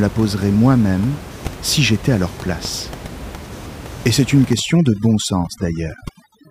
la poserais moi-même si j'étais à leur place. Et c'est une question de bon sens d'ailleurs.